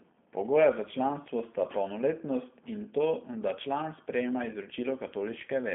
Pogoja za članstvo sta polnoletnost in to, da član sprejema izročilo katoliške